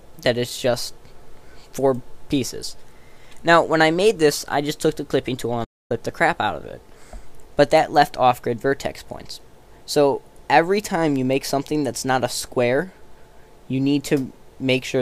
that it's just four pieces. Now, when I made this, I just took the clipping tool and clipped the crap out of it. But that left off-grid vertex points. So every time you make something that's not a square, you need to make sure